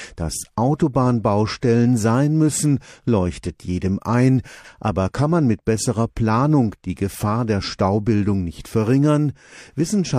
Dass Autobahnbaustellen sein müssen, leuchtet jedem ein. Aber kann man mit besserer Planung die Gefahr der Staubildung nicht verringern? Wissenschaftler